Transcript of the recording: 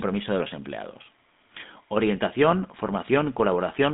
compromiso de los empleados. Orientación, formación, colaboración